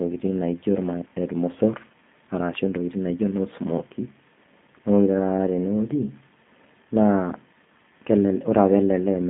intokiting naijo irmosorr arashu intokiting naijo inosmoki nore taata tenewoji naa kelele ore apa ele lee